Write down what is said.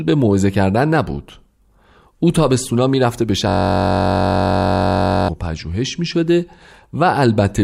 به موعظه کردن نبود او تابستونا میرفته به شهر و پژوهش میشده و البته